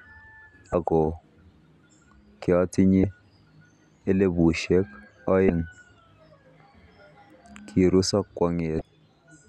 ako kiatinye elebusiek oeng. Kiruso kwong'et